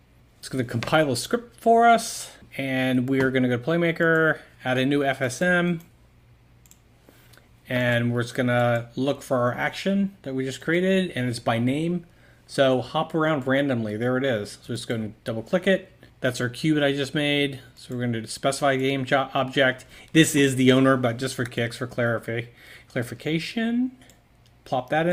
It's gonna compile a script for us and we're gonna go to Playmaker, add a new FSM, and we're just gonna look for our action that we just created and it's by name. So hop around randomly, there it is. So just go and double click it. That's our cube that I just made. So we're gonna specify game object. This is the owner, but just for kicks, for clarify clarification, plop that in